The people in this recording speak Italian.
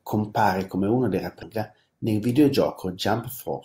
compare come uno dei manga nel videogioco "Jump Force".